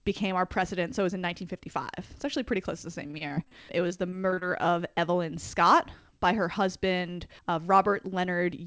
became our precedent. So it was in 1955. It's actually pretty close to the same year. It was the murder of Evelyn Scott, by her husband, uh, Robert Leonard